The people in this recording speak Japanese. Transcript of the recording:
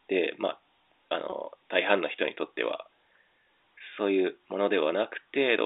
て、まあ、あの大半の人にとってはそういうものではなくて、ど